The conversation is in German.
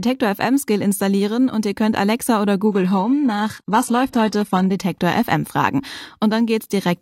Detektor FM Skill installieren und ihr könnt Alexa oder Google Home nach Was läuft heute von Detektor FM fragen. Und dann geht's direkt